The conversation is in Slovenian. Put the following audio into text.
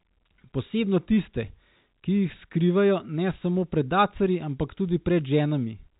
Posebno tiste, ki jih skrivajo ne samo pred dacarji, ampak tudi pred ženami.